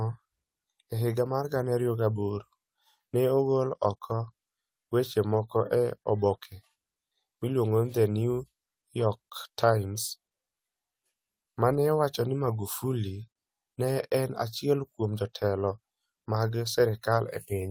e higa mar 2008, ne ogol oko weche moko e oboke miluongo ni The New York Times, ma ne wacho ni Magufuli ne en achiel kuom jotelo mag sirkal e pinyno.